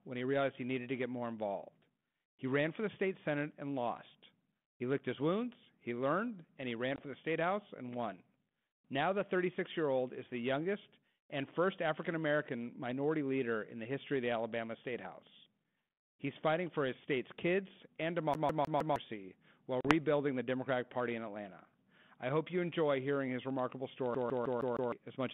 when he realized he needed to get more involved. He ran for the state senate and lost. He licked his wounds, he learned, and he ran for the state house and won. Now, the 36 year old is the youngest and first African American minority leader in the history of the Alabama State House. He's fighting for his state's kids and democracy while rebuilding the Democratic Party in Atlanta. I hope you enjoy hearing his remarkable story as much